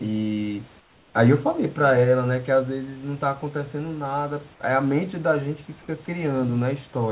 E aí eu falei pra ela, né, que às vezes não tá acontecendo nada, é a mente da gente que fica criando, né, história.